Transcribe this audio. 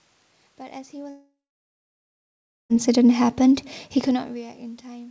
but as he was incident happened he could not react in time